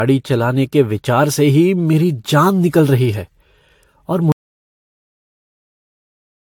चलाने के विचार से ही मेरी जान निकल रही है और मुझे